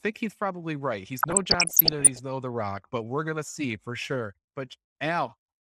think he's probably right. He's no John Cena. He's no The Rock, but we're gonna see for sure. But Al,